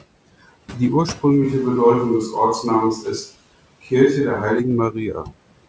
Die ursprüngliche Bedeutung des Ortsnamens ist „Kirche der Heiligen Maria“.